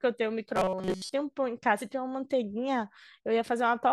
que eu tenho um micro-ondas, tem um pão em casa e tem uma manteiguinha, eu ia fazer uma